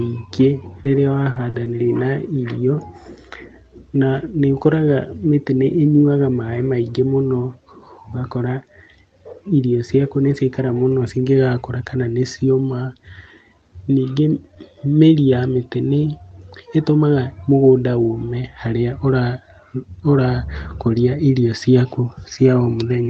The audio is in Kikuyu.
kĩingĩ rĩrĩa wahandanĩria na irio. Na nĩ ũkoraga mĩtĩ nĩ ĩnyuaga maĩ maingĩ. ũgakora irio ciaku nĩciakara cingĩgakũra kana nĩcioma. Nyingĩ mĩri ya mĩtĩ nĩ ĩtũmaga mũgũnda ũme harũa ũrakũria irio ciaku cia o mũthenya.